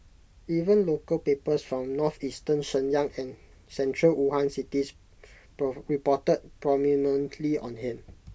even local papers from northeastern Shenyang and central Wuhan cities reported prominently on him